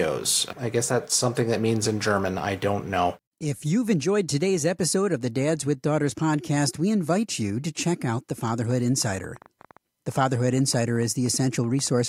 videos. I guess that's something that means in German. I don't know. If you've enjoyed today's episode of the Dads with Daughters podcast, we invite you to check out the Fatherhood Insider. The Fatherhood Insider is the essential resource